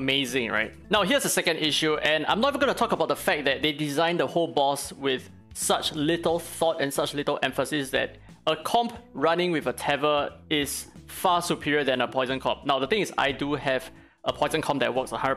amazing, right? Now, here's the second issue, and I'm not even going to talk about the fact that they designed the whole boss with such little thought and such little emphasis that a comp running with a Tevor is far superior than a poison comp. Now the thing is I do have a poison comp that works 100%